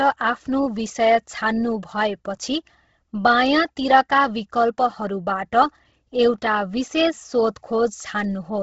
आफ्नो विषय छान्नुभएपछि बायाँतिरका विकल्पहरूबाट एउटा विशेष सोधखोज छान्नुहोस्।